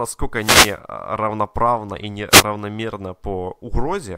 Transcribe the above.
насколько не а, равноправна и не равномерна по угрозе